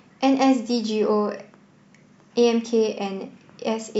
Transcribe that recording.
N S D G O A M K and S